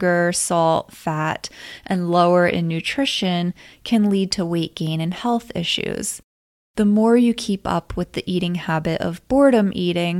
salt, fat, and lower in nutrition can lead to weight gain and health issues. The more you keep up with the eating habit of boredom eating,